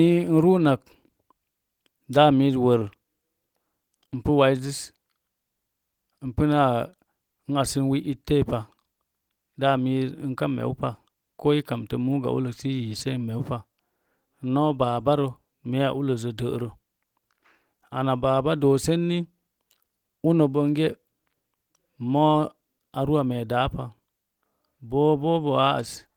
Mii n ruunak daa miiz wər ipu waizs ipunaa n asn wi ittee pa daa miis ika meupa ko i muuga ullək sə i yiise uka meupa n noo babaro meiya ulləszə də'rə ana baba doosenni uno bonge moo aruu a mee daa pa bo bo boa az